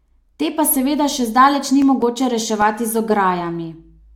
Te pa seveda še zdaleč ni mogoče reševati z ograjami.